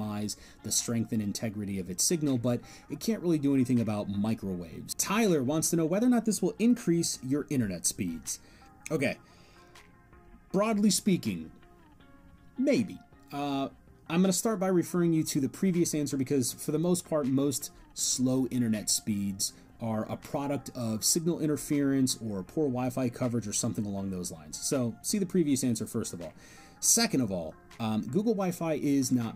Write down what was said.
the strength and integrity of its signal, but it can't really do anything about microwaves. Tyler wants to know whether or not this will increase your internet speeds. Okay, broadly speaking, maybe. Uh, I'm going to start by referring you to the previous answer because, for the most part, most slow internet speeds are a product of signal interference or poor Wi Fi coverage or something along those lines. So, see the previous answer first of all. Second of all, um, Google Wi Fi is not